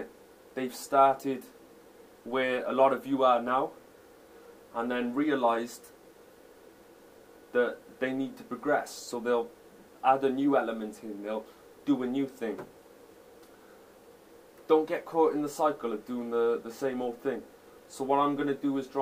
They've started where a lot of you are now, and then realized that they need to progress. So they'll add a new element in, they'll do a new thing. Don't get caught in the cycle of doing the, the same old thing. So what I'm going to do is drop